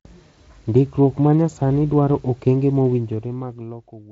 Ndikruok ma nyasani dwaro okenge mowinjore mag loko